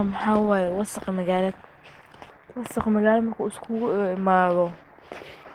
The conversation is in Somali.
maxaa waay? wasakha magaalada. Wasakha magaalada marka uskugu imaado